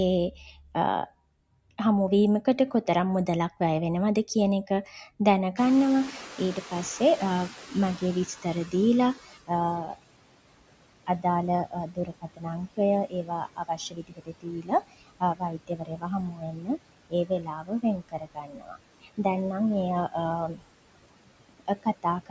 ඒ හමුවීමකට කොතරම් මුදලක් වැය වෙනවද කියන එක දැන ගන්නවා. ඊට පස්සේ මගේ විස්තර දීල අදාළ දුරකථන අංකය ඒවා අවශ්‍ය විදිහට දීල වෛද්‍යවරයාව හමුවෙන්න ඒ වෙලාව වෙන් කර ගන්නවා. දැන් නම් ඒ කතා